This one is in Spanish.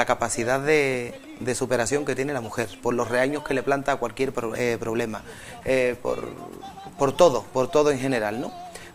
capacidad de, superación que tiene la mujer, por los reaños que le planta a cualquier eh, problema, eh, por, por todo, por todo en general, ¿no?